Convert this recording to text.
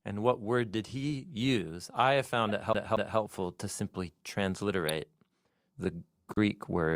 and what word did he use? I have found it helpful to simply transliterate the Greek word